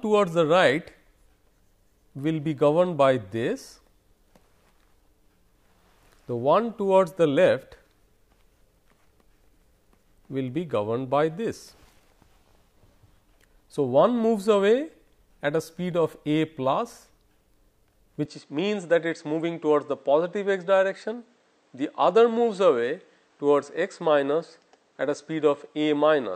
towards the right will be governed by this, the one towards the left will be governed by this. So, one moves away at a speed of a plus which means that it is moving towards the positive x direction the other moves away towards x minus at a speed of a minus